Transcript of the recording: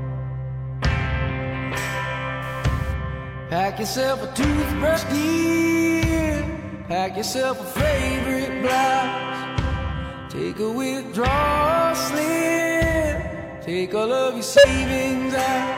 Pack yourself a toothbrush, dear. Pack yourself a favorite blouse. Take a withdrawal slip. Take all of your savings